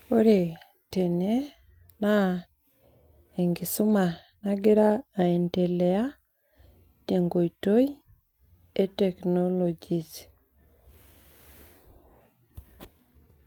Ore tene, naa enkisuma nagira aiendelea, tenkoitoi e technology.